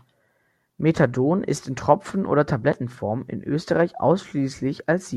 Methadon ist in Tropfen- oder Tablettenform, in Österreich ausschließlich als